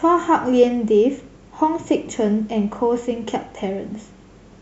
Chua Hak Lien Dave Hong Sek Chern and Koh Seng Kiat Terence